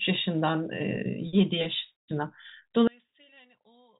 yaşından e, 7 yaşına. Dolayısıyla hani o